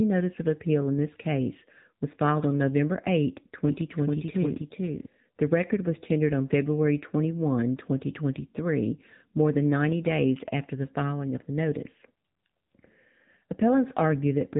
notice of appeal in this case was filed on November 8, 2022. The record was tendered on February 21, 2023, more than 90 days after the filing of the notice. Appellants argue that